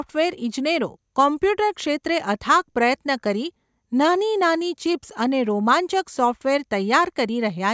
software ઈજનેરો, computer ક્ષેત્રે અથાગ પ્રયત્ન કરી, નાની નાની ચિપ્સ અને રોમાંચક સોફટવેર તૈયાર કરી રહ્યા